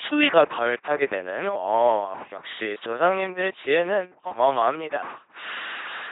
추위가 덜 타게 되는 어 역시 조상님들의 지혜는 어마어마합니다.